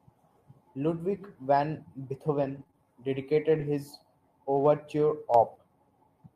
Ludwig van Beethoven dedicated his "Ouverture Op.